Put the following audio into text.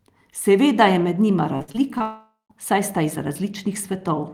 Seveda je med njima razlika, saj sta iz različnih svetov.